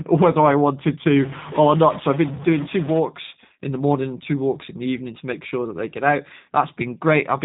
whether I wanted to or not. So I've been doing two walks in the morning and two walks in the evening to make sure that they get out. That's been great. I've